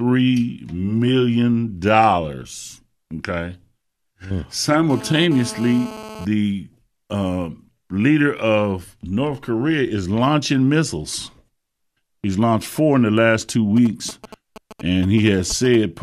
three million dollars. Okay. Hmm. Simultaneously, the uh, leader of North Korea is launching missiles. He's launched four in the last two weeks, and he has said